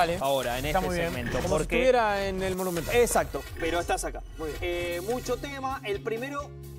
ahora en este segmento. porque si estuviera en el monumento. Exacto, pero estás acá. Muy bien. Eh, mucho tema. El primero,